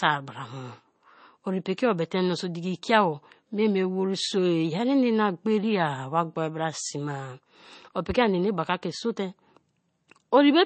soa bra mo, ori piki obe te mioso mi me weriso-e yeri ne na gbeeria, wa ghor bra sä me-a o piki aninebaka ke so te, ori be